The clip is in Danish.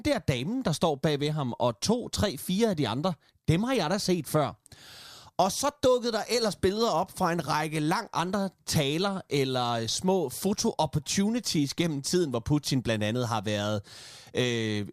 der damen, der står bag ved ham, og to, tre, fire af de andre, dem har jeg da set før. Og så dukkede der ellers billeder op fra en række lang andre taler eller øh, små foto-opportunities gennem tiden, hvor Putin blandt andet har været øh,